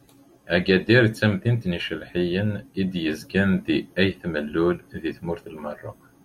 Agadir d tamdint n yicelḥiyen i d-yezgan deg At Mellul di tmurt n Merruk.